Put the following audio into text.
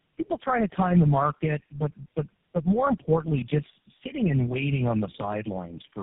people trying to time the market, but but but more importantly, just sitting and waiting on the sidelines for